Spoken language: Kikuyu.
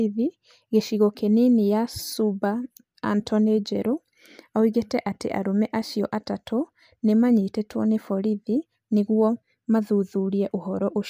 borithi gĩcigo kĩnini ya Suba Antony Njeru oigire atĩ arũme acio atatũ nĩ maanyitĩtwo nĩ borithi nĩguomathuthurie ũhoro